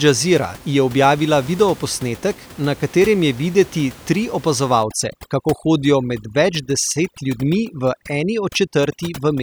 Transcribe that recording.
Džazira je objavila videoposnetek, na katerem je videti tri opazovalce, kako hodijo med več deset ljudmi v eni od četrti v